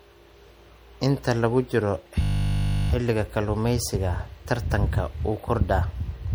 Inta lagu jiro xilliga kalluumeysiga, tartanka wuu kordhaa.